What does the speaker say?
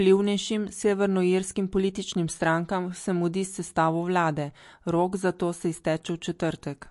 Najvplivnejšim severnoirskim političnim strankam se mudi s sestavo vlade, rok za to se izteče v četrtek.